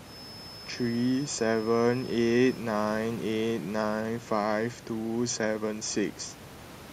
three seven eight nine eight nine five two seven six